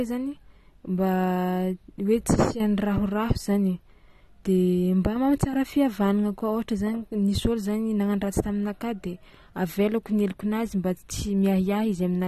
zany mba hoe tsy isian'ny rahoraho zany de mba mahatsara fihavagnana koa ohatra zany nisy ôlo zany nagnano ratsy taminakahy de avelako ny helokinazy mba tsy miahiahy izy